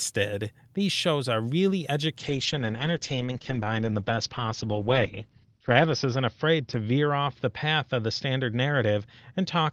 interested. These shows are really education and entertainment combined in the best possible way. Travis isn't afraid to veer off the path of the standard narrative and talk